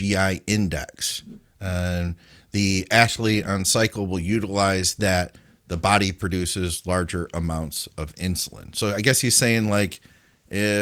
GI index?" the athlete on cycle will utilize that the body produces larger amounts of insulin. So I guess he's saying like if